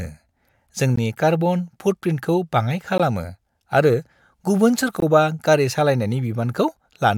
जोंनि कार्बन फुटप्रिन्टखौ बाङाइ खालामो आरो गुबुन सोरखौबा गारि सालायनायनि बिबानखौ